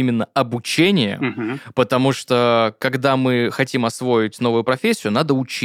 именно обучения, угу. потому что когда мы хотим освоить новую профессию, надо учиться